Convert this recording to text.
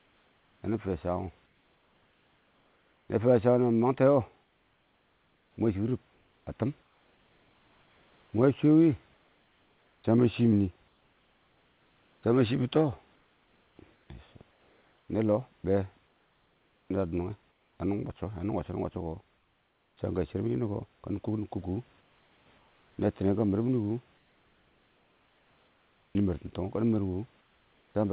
yani fiwɛ cham wɔ, na fɪ wɛ cham wɔ na mang tɛshɔ, mwɛ shɪ rɪm a tɪm mwɛ a shwa wɪɪn cham a shɪ mini cham ma mini wɪɪn, mɪ tɔ nɔlɔ be niyɛ dinunfɛ yani wacchɔ nɪ wacchɔ kə chan shərɪ mini nɔni kɔ nɪ kum kʊ kanɛ tɪm mar mini kʊ nɪ martin tɪm wɔ cham ba